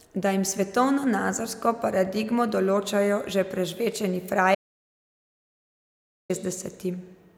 Da jim svetovnonazorsko paradigmo določajo že prežvečeni frajerji, šestdesetim.